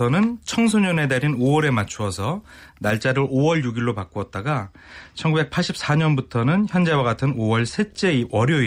청소년의 달인 5월에 맞추어서 날짜를 5월 6일로 바꾸었다가 1984년부터는 현재와 같은 5월 셋째 월요일에